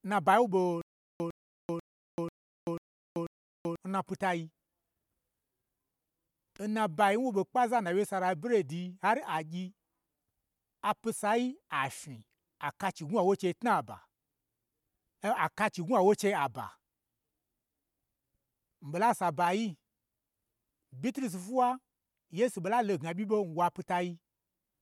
N nabayi n wo ɓolo n napitayi, n nabayi n wo kpa za nna wyi salai n berediyi, har a gyi, apisayi a fnyi, akachi ngnwo awo chei tnaba, oye, akachi n gnwu awo chei aba, mii ɓo la si abayi, bitrusi fwuwa yeisu ɓo la lo gnaɓyi ɓo n wa pitai,